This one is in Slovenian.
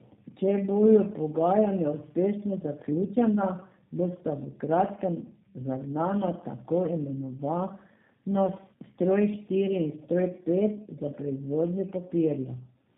Če bodo pogajanja uspešno zaključena, bosta v kratkem zagnana tako imenovana stroj štiri in stroj pet za proizvodnjo papirja.